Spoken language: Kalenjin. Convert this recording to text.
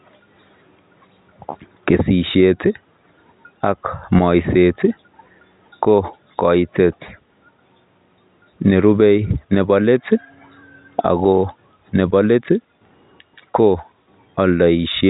kesishet ak Maisey ko kaitet nerube Nebo let ko aldaishet